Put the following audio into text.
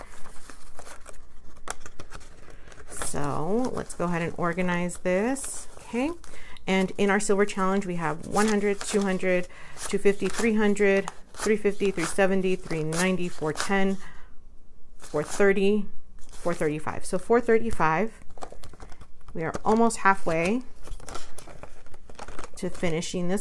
So let's go ahead and organize this. Okay. And in our silver challenge, we have 100, 200, 250, 300, 350, 370, 390, 410, 430, 435. So 435, we are almost halfway to finishing this,